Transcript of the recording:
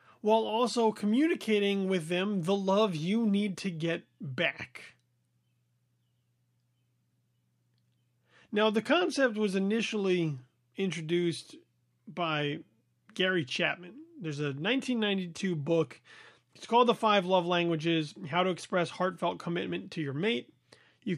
while also communicating with them the love you need to get back. Now, the concept was initially introduced by Gary Chapman. There's a 1992 book. It's called The Five Love Languages How to Express Heartfelt Commitment to Your Mate. You